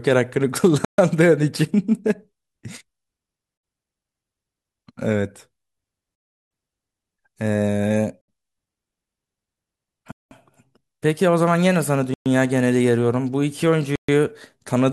hakkını kullandığın için. Evet. Ee, peki o zaman yine sana dünya geneli geliyorum. Bu iki oyuncuyu tanıdığını